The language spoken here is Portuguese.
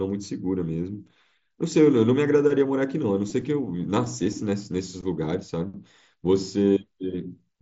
muito segura mesmo. Eu sei, eu não eu não me agradaria morar aqui, não. A não ser que eu nascesse ness- nesses lugares, sabe? Você,